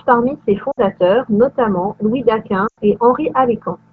parmi ses fondateurs notamment Louis Daquin et Henri Alekan.